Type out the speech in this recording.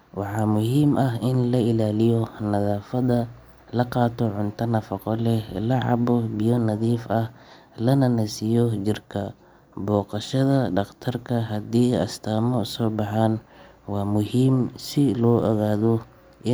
waxaa muhiim ah in la ilaaliyo nadaafadda, la qaato cunto nafaqo leh, la cabbo biyo nadiif ah, lana nasiyo jirka. Booqashada dhakhtarka haddii astaamo soo baxaan waa muhiim, si loo ogaado